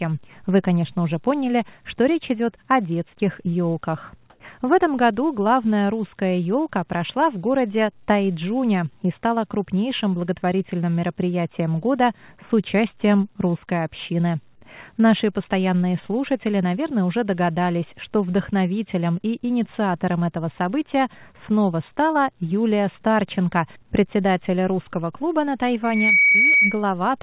Вы, конечно, уже поняли, что речь идет о детских елках. В этом году главная русская елка прошла в городе Тайджуня и стала крупнейшим благотворительным мероприятием года с участием русской общины. Наши постоянные слушатели, наверное, уже догадались, что вдохновителем и инициатором этого события снова стала Юлия Старченко, председатель русского клуба на Тайване и глава